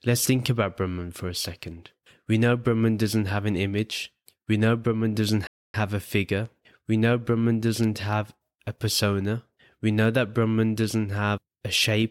Let's think about Brahman for a second. We know Brahman doesn't have an image. We know Brahman doesn't have a figure. We know Brahman doesn't have a persona. We know that Brahman doesn't have a shape